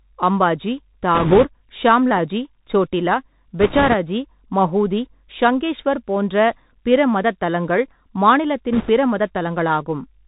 அம்பாஜி, தாகூர், ஷாம்லாஜி, சோட்டிலா, பெச்சாராஜி, மஹூதி, ஷங்கேஷ்வர் போன்ற பிற மதத் தலங்கள் மாநிலத்தின் பிற மதத் தலங்களாகும்.